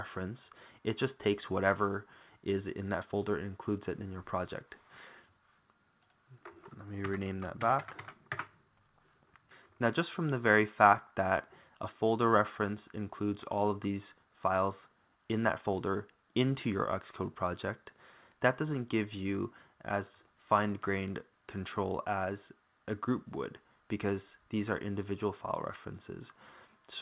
reference, it just takes whatever is in that folder and includes it in your project. Let me rename that back. Now just from the very fact that a folder reference includes all of these files in that folder into your Xcode project, that doesn't give you as fine-grained control as a group would because these are individual file references.